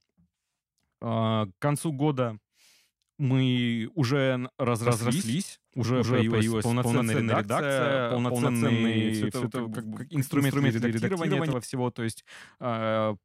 А, к концу года мы уже разрослись, уже появилась полноценная редакция, полноценный все это как бы как инструмент для редактирования этого всего, то есть э,